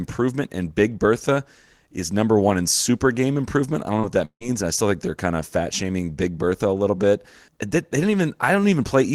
improvement. And Big Bertha is number one in super game improvement. I don't know what that means. I still think they're kind of fat shaming Big Bertha a little bit. They didn't even, I don't even play either